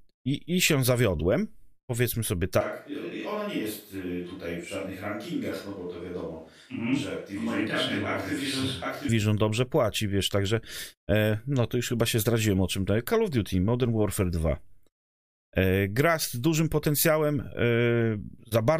i, i się zawiodłem, powiedzmy sobie tak. I ona nie jest y, tutaj w żadnych rankingach, no bo to wiadomo, mhm. że Activision, też nie Activision, Activision, dobrze płaci, wiesz, także e, no to już chyba się zdradziłem o czym to Call of Duty Modern Warfare 2. E, gra z dużym potencjałem, e, za bardzo